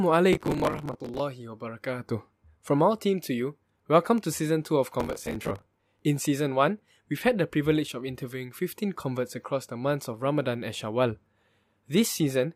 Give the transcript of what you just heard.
alaikum warahmatullahi wabarakatuh. From our team to you, welcome to season 2 of Convert Central. In season 1, we've had the privilege of interviewing 15 converts across the months of Ramadan and Shawwal. This season,